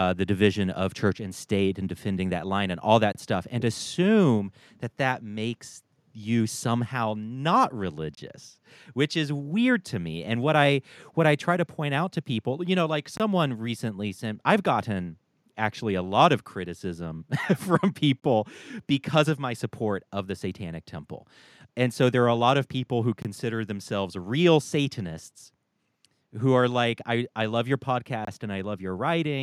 the division of church and state and defending that line and all that stuff and assume that that makes you somehow not religious which is weird to me and what i what i try to point out to people you know like someone recently sent i've gotten actually a lot of criticism from people because of my support of the satanic temple and so there are a lot of people who consider themselves real satanists who are like i, I love your podcast and i love your writing